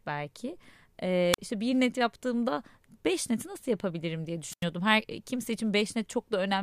belki. Ee, işte bir net yaptığımda 5 neti nasıl yapabilirim diye düşünüyordum. Her kimse için 5 net çok da önemli